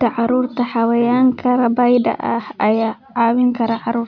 Carruurta Xayawaanka rabaayada ah ayaa caawin kara carruurta.